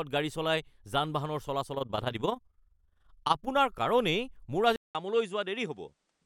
গাড়ী চলাই যান-বাহনৰ চলাচলত বাধা দিব? আপোনাৰ কাৰণেই মোৰ আজি কামলৈ যোৱা দেৰি হ'ব।